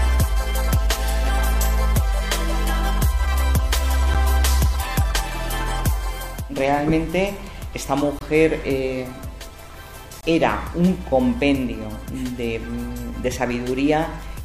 Realmente esta mujer eh, era un compendio de, sabiduría